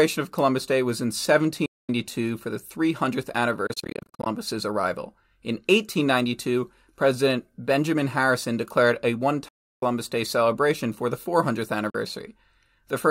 of Columbus Day was in 1792 for the 300th anniversary of Columbus's arrival. In 1892, President Benjamin Harrison declared a one time Columbus Day celebration for the 400th anniversary. The